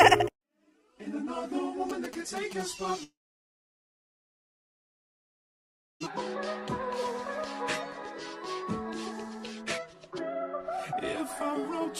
take us for If I wrote